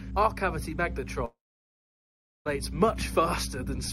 Our cavity magnetron, oscillates much faster than